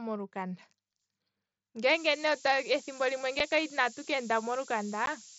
molukanda, ngeenge ne ethimbo limwe ngeenge inatukeenda molukanda,